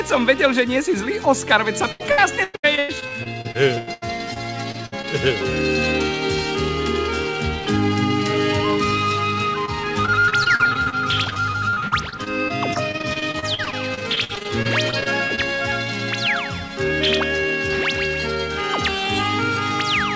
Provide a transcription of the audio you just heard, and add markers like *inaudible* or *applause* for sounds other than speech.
som vedel, že nie si zlý, Oskar, veď sa tak krásne smeješ. *laughs*